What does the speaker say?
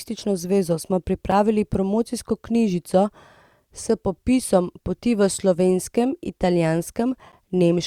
turistično zvezo smo pripravili promocijsko knjižico s popisom poti v slovenskem, italijanskem,